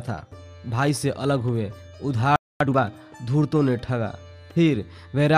था भाई से अलग हुए उधार डूबा धूर्तों ने ठगा फिर वैराग्य